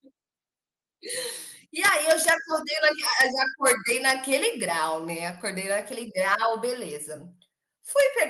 E aí eu já acordei, na, já acordei naquele grau, né? Acordei naquele grau, beleza. Fui